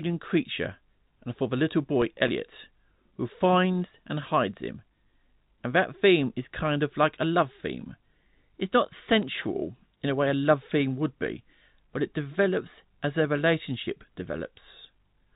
alien creature and for the little boy Elliott, who finds and hides him and that theme is kind of like a love theme. It's not sensual in a way a love theme would be, but it develops as a relationship develops.